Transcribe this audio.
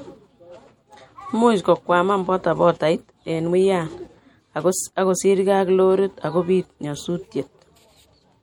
muuch kokwaman bodabodait eng wian ago sirgei ago lorit ago bit nyasusiet